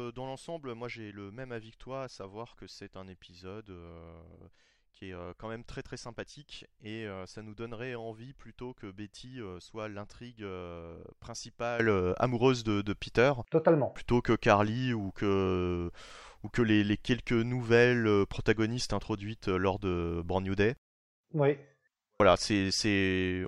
dans l'ensemble, moi j'ai le même avis que toi, à savoir que c'est un épisode euh, qui est quand même très très sympathique et ça nous donnerait envie plutôt que Betty soit l'intrigue principale amoureuse de, Peter. Totalement. Plutôt que Carly ou que, ou que les, les quelques nouvelles protagonistes introduites lors de Brand New Day. Oui, voilà, c'est,